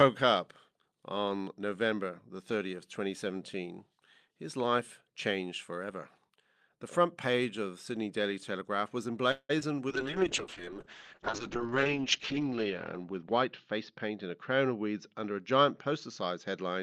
woke up on November the 30th, 2017, his life changed forever. The front page of Sydney Daily Telegraph was emblazoned with an image of him as a deranged King Lear and with white face paint and a crown of weeds under a giant poster sized headline